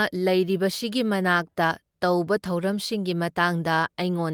ꯂꯩꯔꯤꯕꯁꯤꯒꯤ ꯃꯅꯥꯛꯇ ꯇꯧꯕ ꯊꯧꯔꯝꯁꯤꯡꯒꯤ ꯃꯇꯥꯡꯗ ꯑꯩꯉꯣꯟꯗ